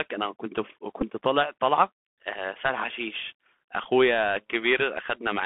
لك انا كنت في... كنت طالع طالعه آه، سهل حشيش اخويا الكبير اخدنا معاه